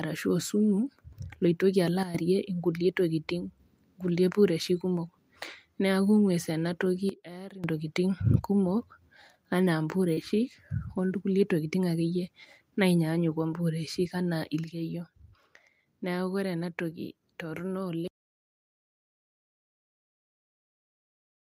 arashu osumu loitoki alo aarie inkulie tokin, nkulie pureshik kumok, neaku ng'ues ena toki ear intokitin kumok, anaa impureshik, o kulie tokitin ake iyie kumok natuu anaa impureshik anaa ilkeiyo. Neaku ore ena toki, torono oleng'